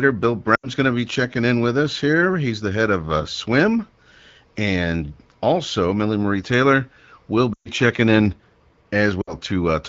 Bill Brem's going to be checking in with us here. He's the head of uh, Swim, and also Millie Marie Taylor will checking in as well to uh,